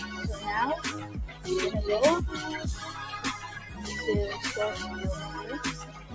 So now you're gonna go to source builder,